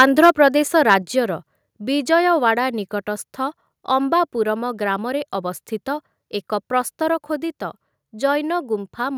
ଆନ୍ଧ୍ର ପ୍ରଦେଶ ରାଜ୍ୟର ବିଜୟୱାଡ଼ା ନିକଟସ୍ଥ ଅମ୍ବାପୁରମ ଗ୍ରାମରେ ଅବସ୍ଥିତ ଏକ ପ୍ରସ୍ତର ଖୋଦିତ ଜୈନ ଗୁମ୍ଫା